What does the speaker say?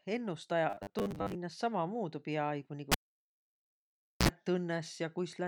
ennustajaq tundvaq hinnäst sammamuudu piaaigu nigu lätt õnnõs ja kuis